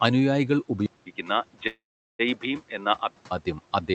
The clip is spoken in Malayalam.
അനുയായികൾ ഉപയോഗിക്കുന്ന 'ജയ് ഭീം' എന്ന അഭിവാദ്യം അദ്ദേഹത്തെ